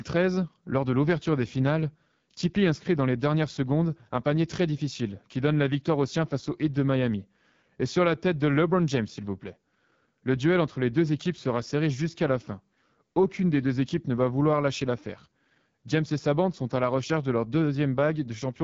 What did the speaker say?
2013, lors de l'ouverture des finales, Tipeee inscrit dans les dernières secondes un panier très difficile qui donne la victoire aux siens face aux Heat de Miami. Et sur la tête de LeBron James, s'il vous plaît. Le duel entre les deux équipes sera serré jusqu'à la fin. Aucune des deux équipes ne va vouloir lâcher l'affaire. James et sa bande sont à la recherche de leur deuxième bague de champion